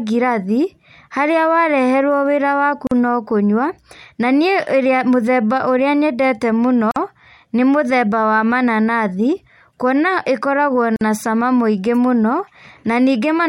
ngirathi, harĩa wareherwo wĩra waku no kũnyua, na nĩ ĩrĩa mũthemba ũrĩa nyendete mũno, nĩ mũthemba wa mananathi, kuona ĩkoragwo na cama mũingĩ mũno, na ningĩ